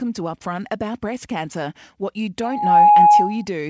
to Upfront about breast cancer, what you don't know until you do,